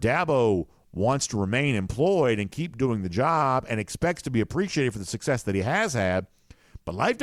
Dabo wants to remain employed and keep doing the job and expects to be appreciated for the success that he has had. But life